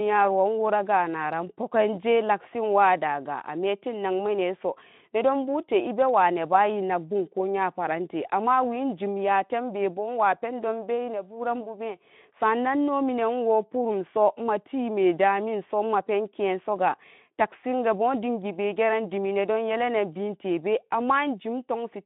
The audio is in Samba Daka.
duniyaro ran wora ga naran wuganje lacshin waranaje ga ammetin nagmanan so nedombute ibawa neba ependanan buti ante amma we injimyatem buwapen dom be bunneburan buben sannan inon minan inwopurumso matemadamin so imapenke soga taksaga bundengi begeranne dem nedom yellen bentebe